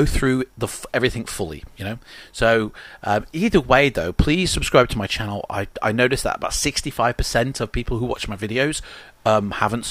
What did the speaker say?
through the everything fully you know so um, either way though please subscribe to my channel i i noticed that about 65 percent of people who watch my videos um, haven't